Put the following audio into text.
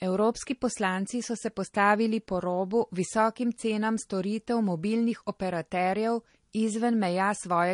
Evropski poslanci so se postavili po robu visokim cenam storitev mobilnih operaterjev izven meja svojega